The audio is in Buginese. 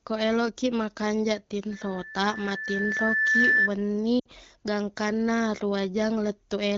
eloqkiq makanjaq tinrotaq matinrokiq wenni gangkanna aruwa jang lettuq